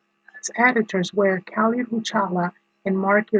Its editors were Cali Ruchala and Mark